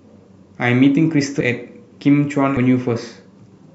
I am meeting Crystal at Kim Chuan Avenue first